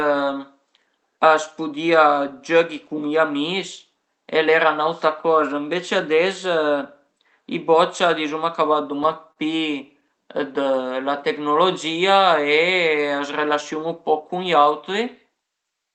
a s'pudìa giöghi cun i amis e al era ün'auta coza, ënvece ades i bocia dizuma ch'a vardu mach pi dë la tecnologìa e a së relasiun-u poch cun i auti